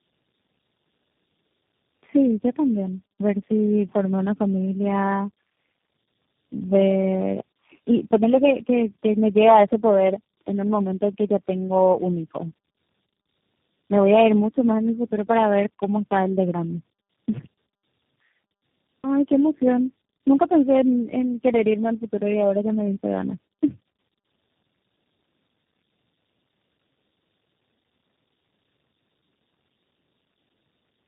Sí, yo también. Ver si formé una familia, ver... Y ponerle que, que, que me llega a ese poder en un momento en que ya tengo un hijo. Me voy a ir mucho más en el futuro para ver cómo está el de grande. Ay, qué emoción. Nunca pensé en, en querer irme al futuro y ahora ya me diste ganas.